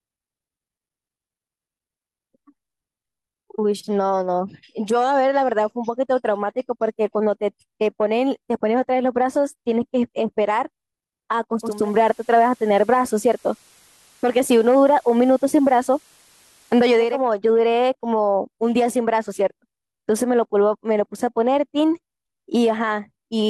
Uy, no, no. Yo, a ver, la verdad fue un poquito traumático porque cuando te, te ponen, te pones otra vez los brazos, tienes que esperar a acostumbrarte otra vez a tener brazos, ¿cierto? Porque si uno dura un minuto sin brazo, ando, yo diré como, yo duré como un día sin brazo, ¿cierto? Entonces me lo, pulvo- me lo puse a poner, tin, y ajá, y